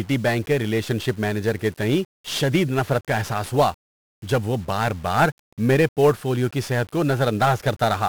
City bank کے relationship manager کے تئیں شدید نفرت کا احساس ہوا جب وہ بار بار میرے پورٹ فولیو کی صحت کو نظر انداز کرتا رہا۔